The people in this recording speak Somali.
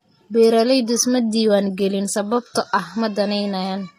Beeraleydu isma diiwaangelin sababtoo ah ma danaynayaan.